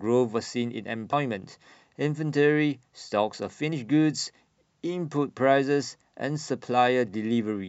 growth was seen in employment inventory stocks of finished goods input prices and supplier deliveries